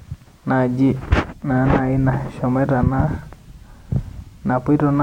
naapuoito